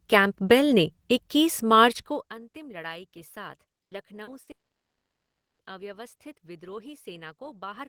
Campbell ने इक्कीस मार्च को अंतिम लड़ाई के साथ लखनऊ से अव्यवस्थित विद्रोही सेना को बाहर